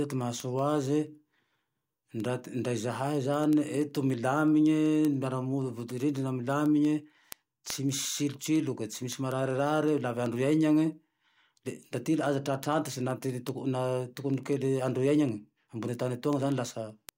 ty mahasoa aze, ndra zahay zane eto milamine, ny mpiara-monina vody rindrina milamine, tsy misy silitsiloke, tsy misy mararirary eo lava andro iainane, dra ty ilany aza tratr'antitse na te tokony kely andry iainane ambony tane etoany zane lasa,